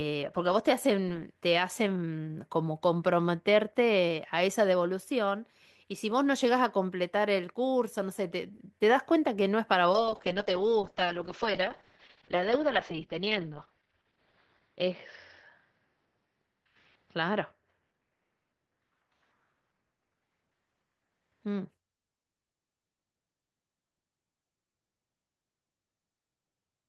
porque a vos te hacen, te hacen como comprometerte a esa devolución. Y si vos no llegás a completar el curso, no sé, te, te das cuenta que no es para vos, que no te gusta, lo que fuera, la deuda la seguís teniendo. Es claro. Mm,